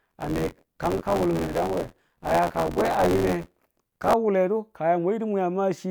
ane kan ka wuline dawe aya ka bwe a yime ka wule du ka mwa yidu ko a ma chi